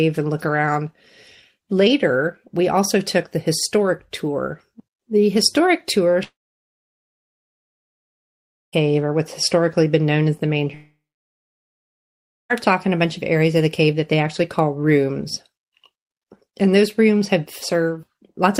and look around. Later, we also took the historic tour. The historic tour cave, or what's historically been known as the main starts off in a bunch of areas of the cave that they actually call rooms. And those rooms have served lots